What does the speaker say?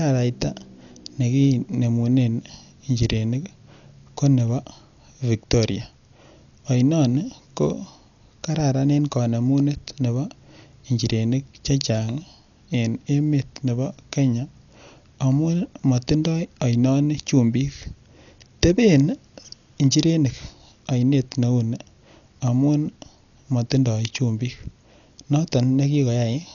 araraita nekinemunen njirenik ko nebo victoria. Oinoni ko kararan en konemunet nebo njirenik chechang en emet nebo kenya amun motindo oinoni chumbik teben njirenik oinet neuu ni amun motindo chumbik noton ne kigoyay